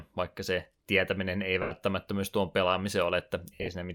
vaikka se tietäminen ei välttämättä myös tuon pelaamisen ole, että ei siinä